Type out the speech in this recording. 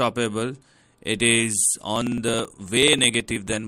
unstoppable it is on the way negative than